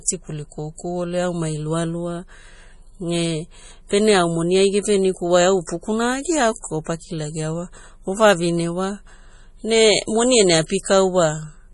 tikuli koukouole aumai lualua. Ne pene au moni ai gevenikuwai, au upukuna egiaaokuo pakilagia wa, wavavine wa, ne moni ene apikau wa,